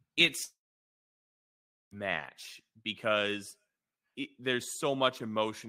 it's match because it, there's so much emotion